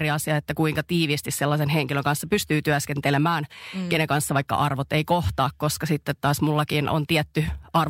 eri asia, että kuinka tiiviisti sellaisen henkilön kanssa pystyy työskentelemään, mm. kenen kanssa vaikka arvot ei kohtaa, koska sitten taas mullakin on tietty tietty